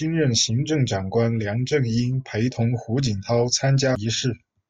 任行政长官梁振英陪同胡锦涛参加仪式。